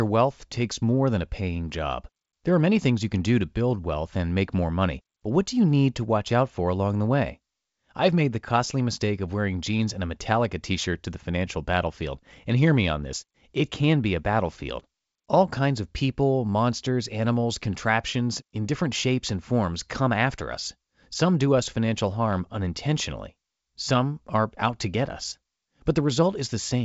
wealth takes more than a paying job. There are many things you can do to build wealth and make more money, but what do you need to watch out for along the way? I've made the costly mistake of wearing jeans and a Metallica t shirt to the financial battlefield, and hear me on this it can be a battlefield. All kinds of people, monsters, animals, contraptions, in different shapes and forms, come after us. Some do us financial harm unintentionally, some are out to get us. But the result is the same.